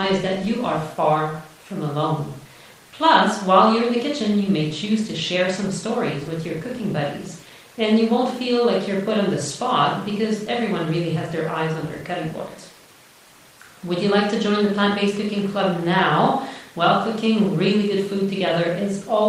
that you are far from alone. Plus, while you're in the kitchen, you may choose to share some stories with your cooking buddies, and you won't feel like you're put on the spot because everyone really has their eyes on their cutting boards. Would you like to join the Plant Based Cooking Club now? Well, cooking really good food together is